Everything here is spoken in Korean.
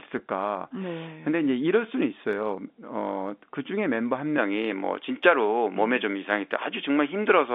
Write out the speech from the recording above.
있을까? 네. 근데 이제 이럴 수는 있어요. 어그 중에 멤버 한 명이 뭐 진짜로 몸에 음. 좀 이상이 있다. 아주 정말 힘들어서